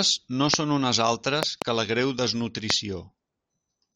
no són unes altres que la greu desnutrició.